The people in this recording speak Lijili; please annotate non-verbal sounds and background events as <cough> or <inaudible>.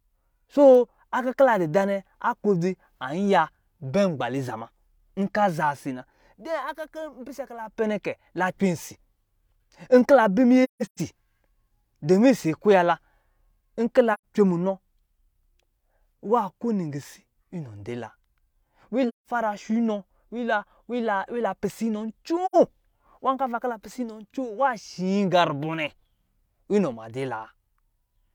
Soo agā ki la di da nɛ, aklodzi an yiya bɛ ngbalia ma, nkɔ̄ aa si na <unintelligible> agā kɔ̄ n pise ki la pɛ nɛ kɛ, la cwen si. Nkɔ̄ la bi miyɛlɛ si, domin si kuya la, nkɔ̄ la cwe munā, nwā ko nigisin in diila, wiila fara sho inā, wii la wiila wiila pise inā ncoo, nwā kɔ̄ avan kɔ̄ la pise inā ncoo, nwā shii gā rubā nɛ, wu inā ma dii la wa.